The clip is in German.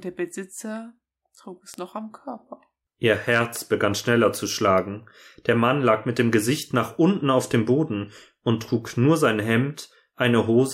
der Besitzer trug es noch am Körper. Ihr Herz begann schneller zu schlagen. Der Mann lag mit dem Gesicht nach unten auf dem Boden und trug nur sein Hemd, eine Hose